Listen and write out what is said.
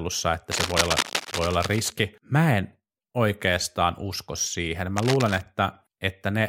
että se voi olla, voi olla riski. Mä en oikeastaan usko siihen. Mä luulen, että, että ne